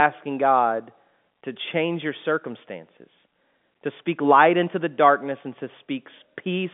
asking God to change your circumstances, to speak light into the darkness and to speak peace